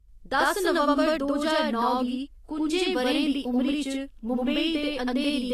दस नवंबर दो ज्हार नौ गी कुं'जें ब'रें दी उमरी च मुंबेई दे अँधेरी